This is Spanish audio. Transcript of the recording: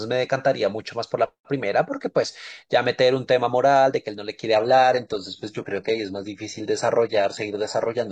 me decantaría mucho más por la primera, porque pues ya meter un tema moral de que él no le quiere hablar, entonces pues yo creo que ahí es más difícil desarrollar, seguir desarrollando